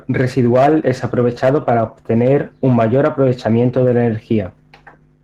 residual es aprovechado para obtener un mayor aprovechamiento de la energía.